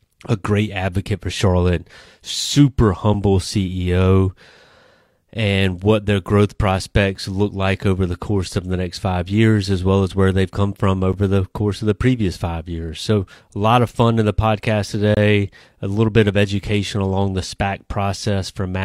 a great advocate for Charlotte, super humble CEO, and what their growth prospects look like over the course of the next five years, as well as where they've come from over the course of the previous five years. So, a lot of fun in the podcast today, a little bit of education along the SPAC process from